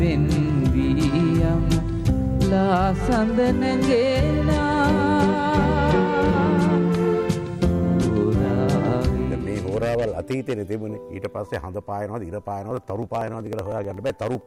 අතීතයන තිබුණ ඊට පස්සේ හඳ පායනවද ඉර පායනවද තරු පායනවද කියලා හොයා ගන්න බෑ තරු